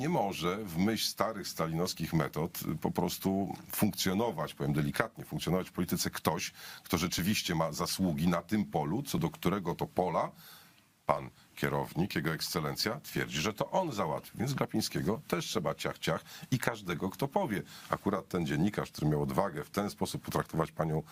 nie może w myśl starych stalinowskich metod po prostu funkcjonować, powiem delikatnie, funkcjonować w polityce ktoś, kto rzeczywiście ma zasługi na tym polu, co do którego to pola pan kierownik, jego ekscelencja twierdzi, że to on załatwił. Więc Glapińskiego też trzeba ciach, ciach i każdego, kto powie. Akurat ten dziennikarz, który miał odwagę w ten sposób potraktować panią